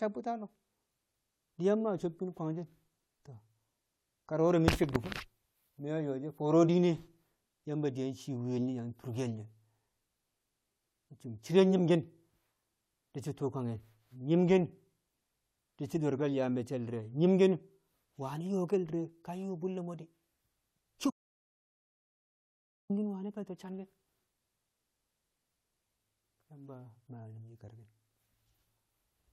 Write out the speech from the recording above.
sabbu̱ti̱ lo̱o̱ di̱ yang maa sobkin kwangshi̱ toh, kar wo̱ro̱ mi̱ cek bu̱ fi̱m mi̱ we̱ ye̱shi̱ fo̱o̱ro̱ diine Yamba yang cii mwɪye̱l nye̱ yang turkel nye̱. Cum cire nyi̱mki̱n di̱ shi̱ tu̱u̱ kwange̱, nyi̱mki̱n di̱ shi̱ do̱rke̱l yaa me̱cce̱l di̱re̱, nyi̱mki̱n wani̱ yo̱o̱ di̱re̱ ka yuu bu̱lle̱ mo̱ di̱ suum nyi̱mki̱n wani̱ be̱e̱to̱ sanki̱n. Yamba maa yu̱m nyi̱karki̱n.